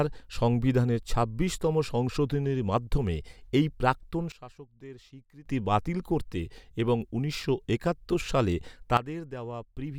সংবিধানের ছাব্বিশতম সংশোধনীর মাধ্যমে এই প্রাক্তন শাসকদের স্বীকৃতি বাতিল করতে এবং উনিশশো একাত্তর সালে তাদের দেওয়া প্রিভি